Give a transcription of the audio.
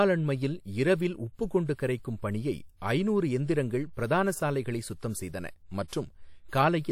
செயாலண்மையில் இரவில் உப்பு கொண்டு கரைக்கும் பணியை ஐநூறு எந்திரங்கள் பிரதான சாலைகளை சுத்தம் செய்தன மற்றும் காலையில்